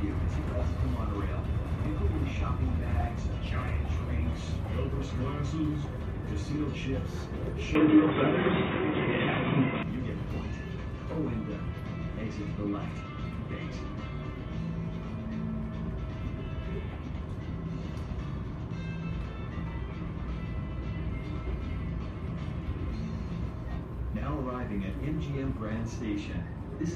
you as you cross the monorail, including shopping bags, giant drinks, Elvis glasses, casino chips, showreel feathers. Yeah, you get the point. Oh, and uh, exit to the left. Thanks. arriving at MGM Grand Station. This